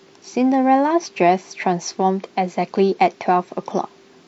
Cinderella's dress transformed exactly at twelve o'clock